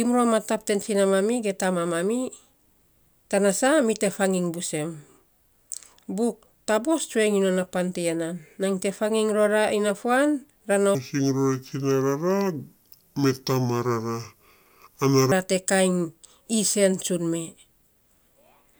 gim ror ma tap ten tsina mami ge tama mami, tana saa mi te faging busem, buk taabos tsue iny non a pan tiya nan nainy te faging ror ra inafuan ra nausing ror e tsina rara mee, tama rara, ana ra te ka iny isen tsun mee